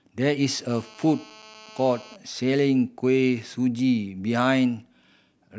there is a food court selling Kuih Suji behind